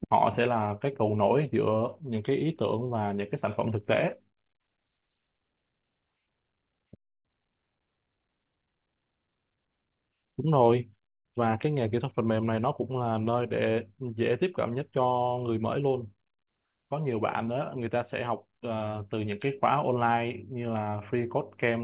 họ sẽ là cái cầu nối giữa những cái ý tưởng và những cái sản phẩm thực tế đúng rồi và cái nghề kỹ thuật phần mềm này nó cũng là nơi để dễ tiếp cận nhất cho người mới luôn có nhiều bạn đó người ta sẽ học ờ, từ những cái khóa online như là Free Code Camp